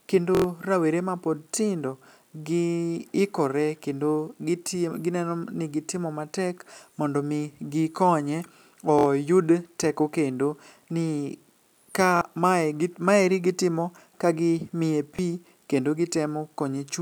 Kendo rawere ma pod tindo gi ikore kendo giti gineno ni gitimo matek mondo mi gikonye oyud teko kendo. Ni ka mae maeri gitimo kagi miye pi kendo gitemo konye